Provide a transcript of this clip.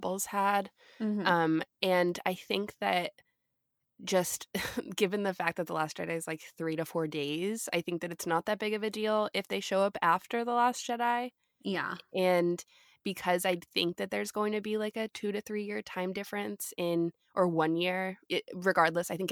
rebels had mm-hmm. um, and i think that just given the fact that the last jedi is like three to four days i think that it's not that big of a deal if they show up after the last jedi yeah and because I think that there's going to be like a two to three year time difference in, or one year, it, regardless, I think